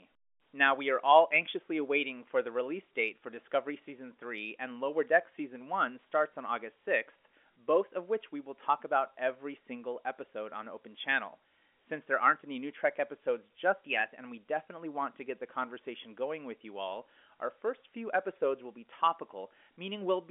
Now we are all anxiously awaiting for the release date for Discovery Season 3 and Lower Deck Season 1 starts on August 6th, both of which we will talk about every single episode on Open Channel. Since there aren't any new Trek episodes just yet, and we definitely want to get the conversation going with you all, our first few episodes will be topical, meaning we'll be